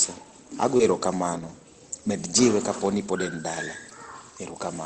ago erokamano med jiwe kapo ni pod en dala erokamano.